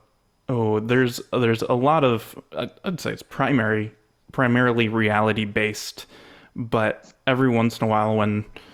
oh, there's there's a lot of I'd say it's primary primarily reality based, but every once in a while when